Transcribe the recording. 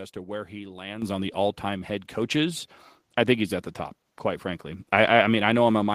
as to where he lands on the all time head coaches, I think he's at the top quite frankly. I, I, mean, I know I'm a